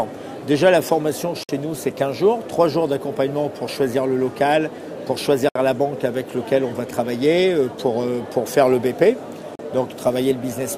déjà, la formation chez nous, c'est 15 jours, trois jours d'accompagnement pour choisir le local, pour choisir la banque avec laquelle on va travailler, euh, pour, pour faire le BP, donc travailler le business